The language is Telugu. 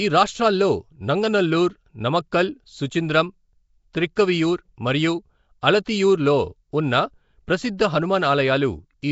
ఈ రాష్ట్రాల్లో, నంగనల్లూరు, నమక్కల్, సుచింద్రం, త్రిక్కవియూర్, మరియు అలతియూర్ లో ఉన్న ప్రసిద్ధ హనుమాన్ ఆలయాలు ఈ